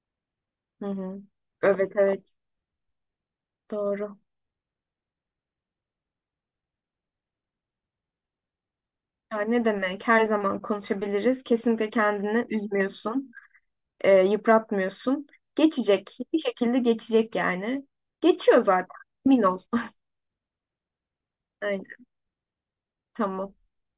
Hı hı. Evet evet doğru. Ya ne demek? Her zaman konuşabiliriz. Kesinlikle kendini üzmüyorsun, e, yıpratmıyorsun. Geçecek. Bir şekilde geçecek yani. Geçiyor zaten. Emin ol. Aynen. Tamam.